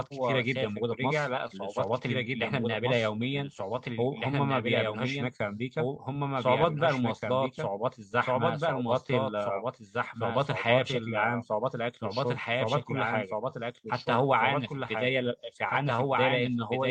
هو سافر ورجع لقى صعوبات كتيره جدا موجوده في مصر الصعوبات اللي احنا بنقابلها يوميا هو هم ما بيقابلوهاش هناك في امريكا صعوبات بقى المواصلات صعوبات الزحمه صعوبات ال صعوبات الحياة بشكل عام صعوبات الأكل والشرب صعوبات كل حاجة حتى هو عانى في البداية في عانى في البداية لأن هو